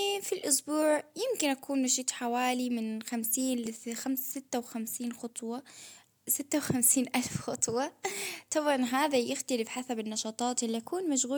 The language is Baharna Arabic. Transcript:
في الإسبوع يمكن أكون مشيت حوالي من خمسين لخمسة ستة وخمسين خطوة، ستة وخمسين ألف خطوة. طبعا هذا يختلف حسب النشاطات اللي أكون مشغول